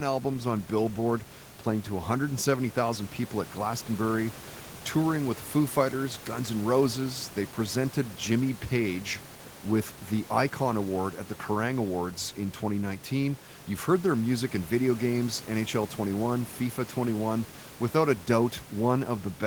albums on Billboard, playing to 170,000 people at Glastonbury, touring with Foo Fighters, Guns N' Roses. They presented Jimmy Page with the Icon Award at the Kerrang Awards in 2019. You've heard their music in video games, NHL 21, FIFA 21, without a doubt, one of the